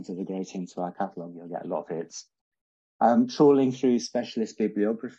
the Great into our catalogue, you'll get a lot of hits um, trawling through specialist bibliographies,